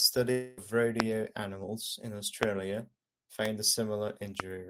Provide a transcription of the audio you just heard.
study of rodeo animals in Australia found a similar injury